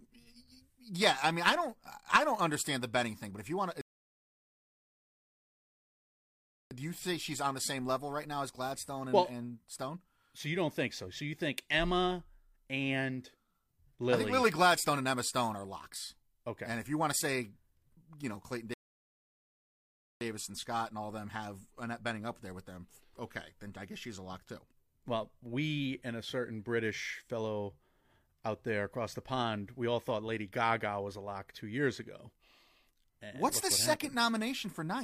yeah, I mean, I don't, I don't understand the betting thing, but if you want to, do you say she's on the same level right now as Gladstone and, well, and Stone? So you don't think so? So you think Emma and Lily? Lily Gladstone and Emma Stone are locks. Okay. And if you want to say, you know, Clayton Davis and Scott and all them have Annette betting up there with them, okay, then I guess she's a lock too. Well, we and a certain British fellow out there across the pond, we all thought Lady Gaga was a lock two years ago. And What's the what second happened. nomination for